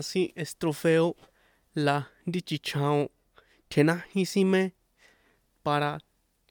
sin estrufeo la ri chichaon tjenájín mé para